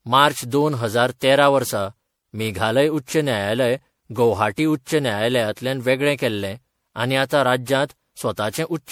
मार्च दोन हजार तेरा वर्सा मेघालय उच्च न्यायालय गौहाटी उच्च न्यायालयांतल्यान वेगळें केल्लें आनी आतां राज्यांत स्वताचें उच्च